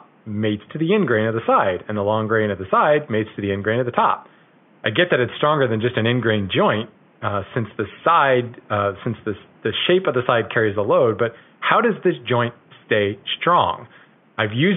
mates to the end grain of the side, and the long grain of the side mates to the end grain of the top. I get that it's stronger than just an end grain joint, uh, since the side, uh, since this, the shape of the side carries the load. But how does this joint stay strong? I've used